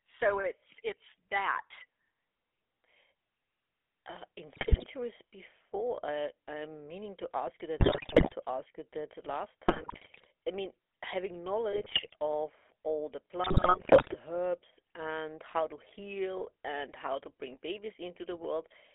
so it's it's that uh, in centuries before uh, i'm meaning to ask you that i've meant to ask you that last time i mean having knowledge of all the plants, of the herbs, and how to heal and how to bring babies into the world